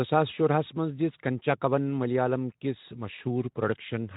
ساس شرہس منٛز دِژ کنچاکوَن ملیالم کِس مشہوٗر پروڈکشن